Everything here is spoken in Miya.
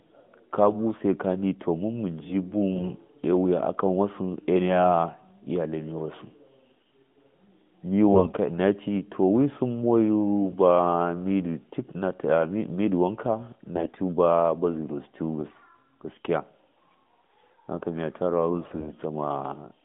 kabusaikand to mun munji buwu awiya akonwasi a naya iyaku niwasi miwanka ina ti to wisɨn mouyu badu mi tibu ina taga mi di wanka ina ti gaskiya don haka mɨga ta rawa ghɨnsi di tsona